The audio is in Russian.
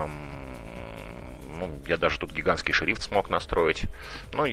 ну, я даже тут гигантский шрифт смог настроить. Ну,